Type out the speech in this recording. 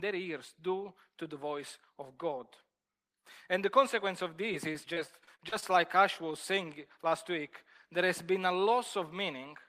their ears do to the voice of God. And the consequence of this is just, just like Ash was saying last week, there has been a loss of meaning